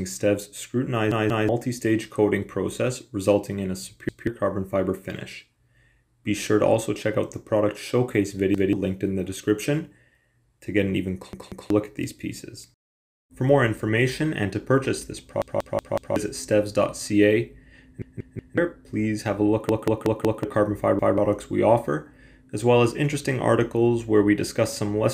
Stev's scrutinized multi-stage coating process, resulting in a superior carbon fiber finish. Be sure to also check out the product showcase video linked in the description to get an even closer look at these pieces. For more information and to purchase this product, please visit stevs.ca. And while you're there, please have a look around at the other carbon fiber products we offer, as well as interesting articles where we discuss some lesser